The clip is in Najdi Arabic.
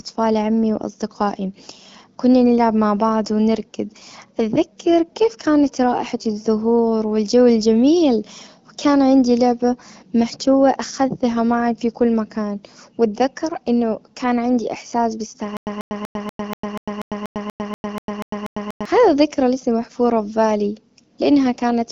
اطفال عمي واصدقائي كنا نلعب مع بعض ونركض اتذكر كيف كانت رائحة الزهور والجو الجميل وكان عندي لعبة محشوة اخذتها معي في كل مكان واتذكر انه كان عندي احساس بالسعادة هذا ذكرى لسه محفورة في بالي لانها كانت